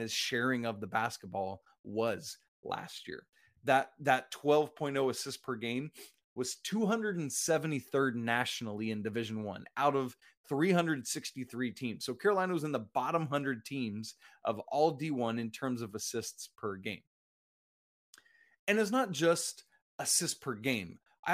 sharing of the basketball was last year. That that 12.0 assists per game was 273rd nationally in division 1 out of 363 teams so carolina was in the bottom 100 teams of all d1 in terms of assists per game and it's not just assists per game i